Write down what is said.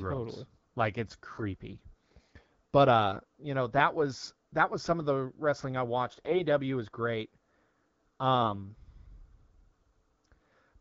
totally. Rhodes. Like it's creepy. But uh, you know that was that was some of the wrestling I watched. AEW is great. Um.